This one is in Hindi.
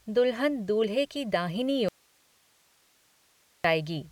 दुल्हन दूल्हे की दाहिनी जाएगी।